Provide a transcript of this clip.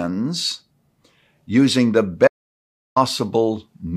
ends using the best possible